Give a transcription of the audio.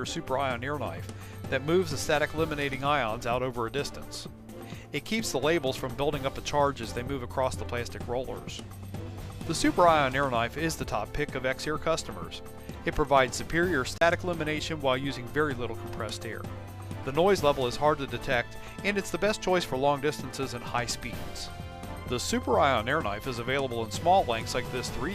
ion air knife that moves the static eliminating ions out over a distance. It keeps the labels from building up a charge as they move across the plastic rollers. The super ion air knife is the top pick of EXAIR customers. It provides superior static elimination while using very little compressed air. The noise level is hard to detect, and it's the best choice for long distances and high speeds. The Super Ion Air Knife is available in small lengths like this